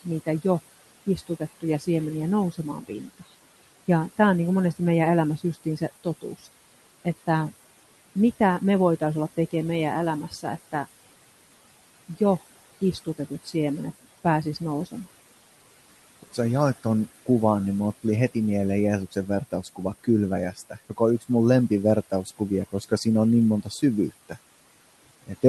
niitä jo istutettuja siemeniä nousemaan pintaan. Ja tämä on niin kuin monesti meidän elämässä justiin se totuus, että mitä me voitaisiin olla tekemään meidän elämässä, että jo istutetut siemenet pääsis nousemaan kun sä jaoit ton kuvan, niin mulla tuli heti mieleen Jeesuksen vertauskuva kylväjästä, joka on yksi mun lempivertauskuvia, koska siinä on niin monta syvyyttä. Ja